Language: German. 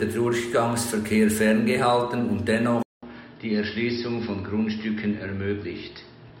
der Durchgangsverkehr ferngehalten und dennoch die Erschließung von Grundstücken ermöglicht.